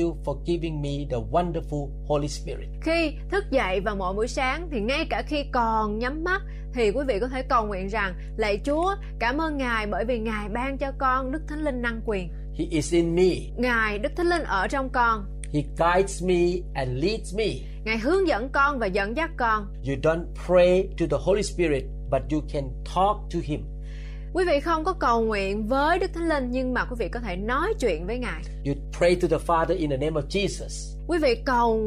you for giving me the wonderful Holy Spirit. Khi thức dậy vào mỗi buổi sáng thì ngay cả khi còn nhắm mắt thì quý vị có thể cầu nguyện rằng lạy Chúa, cảm ơn Ngài bởi vì Ngài ban cho con Đức Thánh Linh năng quyền. He is in me. Ngài Đức Thánh Linh ở trong con. He guides me and leads me. Ngài hướng dẫn con và dẫn dắt con. You don't pray to the Holy Spirit, but you can talk to him. Quý vị không có cầu nguyện với Đức Thánh Linh nhưng mà quý vị có thể nói chuyện với Ngài. You pray to the Father in the name of Jesus. Quý vị cầu